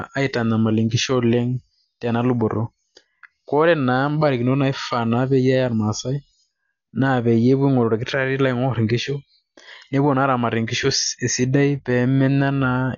aitanyamal inkishu oleng' tenaluboto. Ore naa barakinot naifaa naa peyie eya irmaasai, na peyiepuo aing'oru orkitarri pe eing'or inkishu, nepuo na aramat inkishu esidai pemenya naa